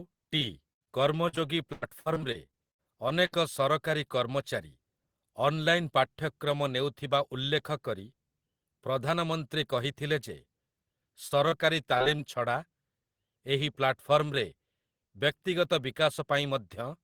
କର୍ମଯୋଗୀ ପ୍ଲାଟଫର୍ମରେ ଅନେକ ସରକାରୀ କର୍ମଚାରୀ ଅନ୍‌ଲାଇନ୍ ପାଠ୍ୟକ୍ରମ ନେଉଥିବା ଉଲ୍ଲେଖକରି ପ୍ରଧାନମନ୍ତ୍ରୀ କହିଥିଲେ ଯେ ସରକାରୀ ତାଲିମ୍ ଛଡ଼ା ଏହି ପ୍ଲାଟଫର୍ମରେ ବ୍ୟକ୍ତିଗତ ବିକାଶ ପାଇଁ ମଧ୍ୟ